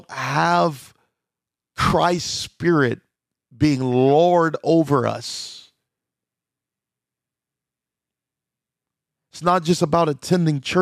have Christ's spirit being Lord over us. not just about attending